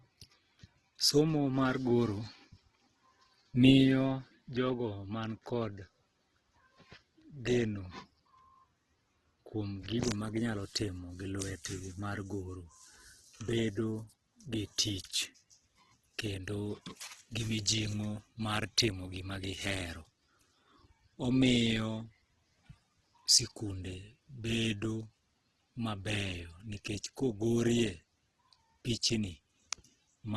Somo mar goro miyo jogo man kod geno kuom gigo ma ginyalo timo gi lwetgi mar goro bedo gi tich kendo gi mijing'o mar timo gima gihero. Omiyo sikunde bedo mabeyo nikech kogorie pichni